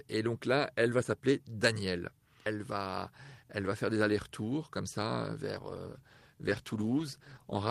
et donc là, elle va s'appeler Daniel. Elle va, faire des allers-retours comme ça euh, vers, Toulouse en